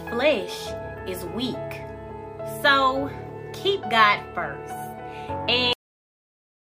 flesh is weak. So keep God first and